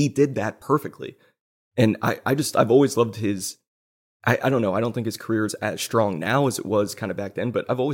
did that perfectly. And I, I just, I've always loved his. I, I don't know. I don't think his career as strong now as it was kind of back then, but I've always